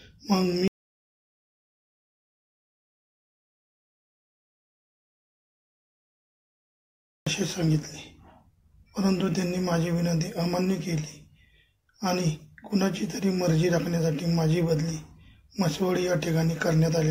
मग मी असे सांगितले परंतु त्यांनी माझी विनंती अमान्य केली आणि कुणाची तरी मर्जी राखण्यासाठी माझी बदली मसवड या ठिकाणी करण्यात